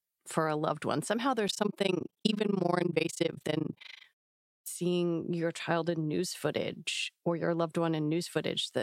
for a loved one. Somehow there's something even more invasive than seeing your child in news footage or your loved one in news footage that